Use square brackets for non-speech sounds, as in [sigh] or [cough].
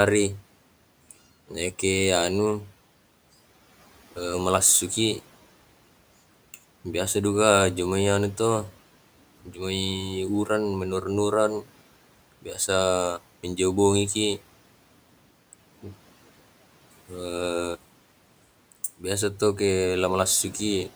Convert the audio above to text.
sehari, [noise] Yake anu eh [hesitation] malassuki biasa duka jongai anu toh, jongai uran monar uran biasa pinjoboiki. Eh [hesitation] biasa to ke lao malassui,